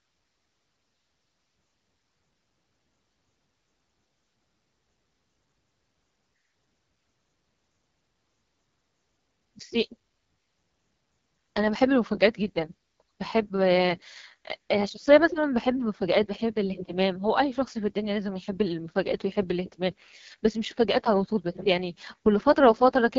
بصي انا بحب المفاجآت جدا بحب آه، آه، شخصيا مثلا بحب المفاجآت بحب الاهتمام هو اي شخص في الدنيا لازم يحب المفاجآت ويحب الاهتمام بس مش مفاجآت على طول بس يعني كل فترة وفترة